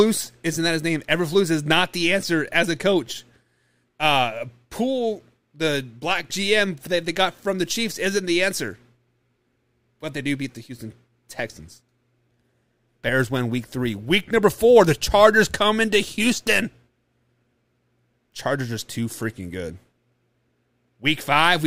isn't that his name? Eberflus is not the answer as a coach. Uh, Pool, the black GM that they got from the Chiefs, isn't the answer. But they do beat the Houston Texans. Bears win week three. Week number four, the Chargers come into Houston. Chargers just too freaking good. Week five, we